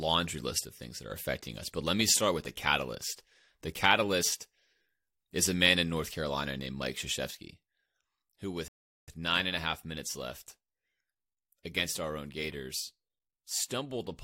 laundry list of things that are affecting us. But let me start with the catalyst. The catalyst is a man in North Carolina named Mike Krzyzewski, who, with nine and a half minutes left against our own Gators, stumbled